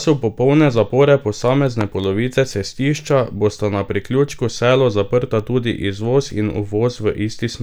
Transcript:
popolne zapore posamezne polovice cestišča bosta na priključku Selo zaprta tudi izvoz in uvoz v isti